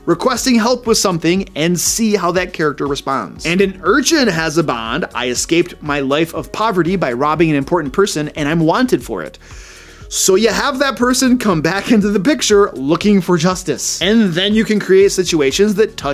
requesting help with something and see how that character responds. And an urchin has a bond. I escaped my life of poverty by robbing an important person and I'm wanted for it. So you have that person come back into the picture looking for justice. And then you can create situations that touch